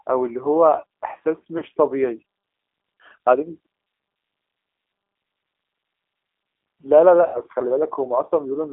او اللي هو احساس مش طبيعي بعدين لا لا لا بس خلي بالك هم اصلا بيقولوا ان